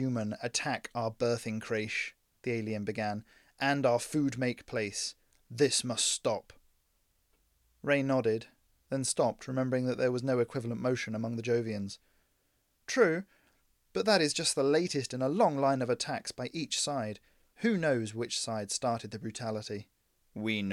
human attack our birthing creche, the alien began, and our food make place. This must stop. Ray nodded, then stopped, remembering that there was no equivalent motion among the Jovians. True, but that is just the latest in a long line of attacks by each side. Who knows which side started the brutality? We